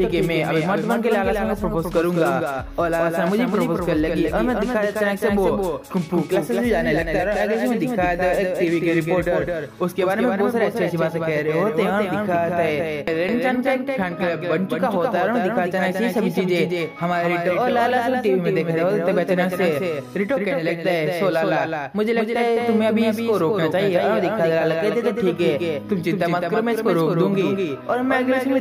तो ठीक है मैं अभी मर्द बन के लाला सन को प्रपोज करूंगा और लाला सन मुझे प्रपोज करने लगी और मैं दिखाया अचानक से वो कुंफू क्लासेस भी जाने लगता है और अगले में दिखाया तो एक टीवी के रिपोर्टर उसके बारे में बहुत सारी अच्छी अच्छी बातें कह रहे होते हैं और दिखाता है रेन चांद का एक फैन क्लब बन चुका होता है और दिखा अचानक से सभी चीज़ें हमारे रिटो और लाला से टीवी में देख रहे होते तब अचानक से रिटो कहने लगता है सो लाला मुझे लगता है है तुम्हें अभी इसको रोकना चाहिए और दिखा जरा लग गए थे तो ठीक है तुम चिंता मत करो मैं इसको रोक दूंगी और हमें अगले